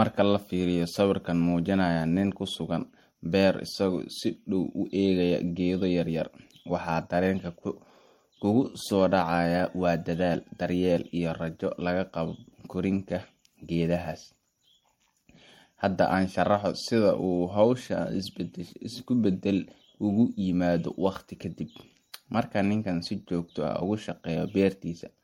Marka la fiiriyo sawirka muujinaya nin ku sugan beer isagoo si dhow u eegaya geedo yaryar, waxa dareenka kugu soo dhacaya waa dadaal, daryeel, iyo rajo laga qabo korriinka geedahaas. Hadda, aan sharaxo sida uu hawshan isbedel ugu yimaado wakhti ka dib. Marka ninkan uu si joogto ah uga shaqeeyo beertiisa,